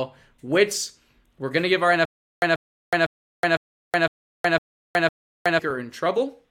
Wits, we're going to give our NFL Baker in trouble?